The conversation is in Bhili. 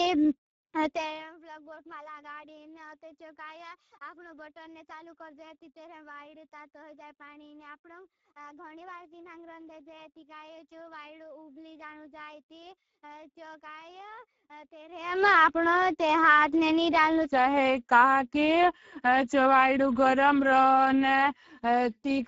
ती ती नांग लेकेन फ्लगबोट मा लगाड़ेन ती चोकाई। आपना बटों चालू कर जाएने। ती ती तेरें वाईड़ चाहे कहा की चु पानी वाईड़ू गरम रोहे ती